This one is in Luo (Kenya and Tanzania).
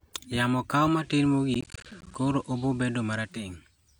Yamo kao matin mogik, koro obo bedo marateng'.